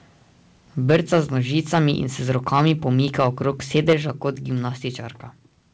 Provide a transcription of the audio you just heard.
Brca z nožicami in se z rokami pomika okrog sedeža kot gimnastičarka.